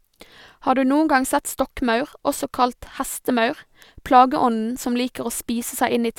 Har du noen gang sett stokkmaur, også kalt hestemaur, plageånden som liker å spise seg inn i